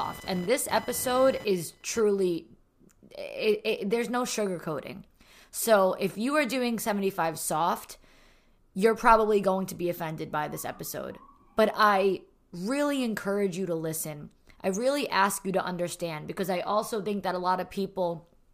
And this episode is truly, it, it, there's no sugarcoating. So if you are doing 75 soft, you're probably going to be offended by this episode. But I really encourage you to listen. I really ask you to understand because I also think that a lot of people